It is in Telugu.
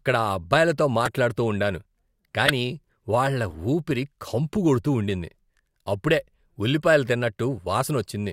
అక్కడ ఆ అబ్బాయిలతో మాట్లాడుతూ ఉండాను, కానీ వాళ్ళ ఊపిరి కంపు కొడుతూ ఉండింది. అప్పుడే ఉల్లిపాయలు తిన్నట్లు వాసనొచ్చింది.